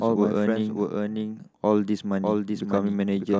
all my friends were earning all this money becoming